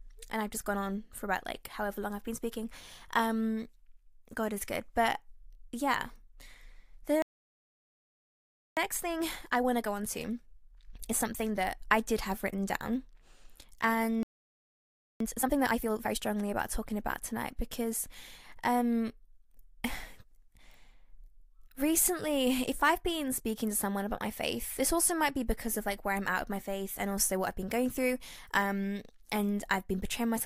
and I've just gone on for about like however long I've been speaking. Um, God is good. But yeah, the next thing I want to go on to is something that I did have written down and something that I feel very strongly about talking about tonight because um, recently if i've been speaking to someone about my faith this also might be because of like where i'm at with my faith and also what i've been going through um and i've been portraying myself